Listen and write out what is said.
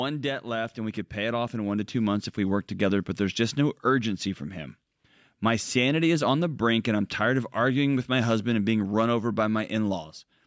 one debt left, and we could pay it off in one to two months if we work together, but there's just no urgency from him. My sanity is on the brink, and I'm tired of arguing with my husband and being run over by my in laws.